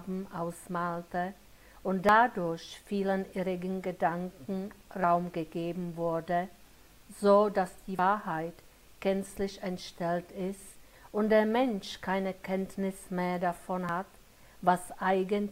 ausmalte und dadurch vielen irrigen Gedanken Raum gegeben wurde, so dass die Wahrheit gänzlich entstellt ist und der Mensch keine Kenntnis mehr davon hat, was eigentlich